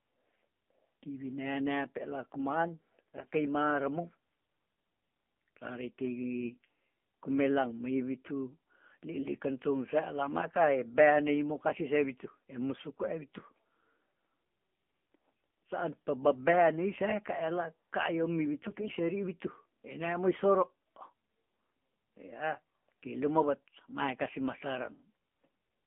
ei winea- nea pe lakuman rakei maremuk tarekei kumelang mei witu lili kentung sea lama kae beaneimo kase sewitu emusuh kwa ewitu, taan pebebean neis sea kaela kayomi witu kei seri witu eneamoi sorop eyah keilumuwet sumae kasih masarang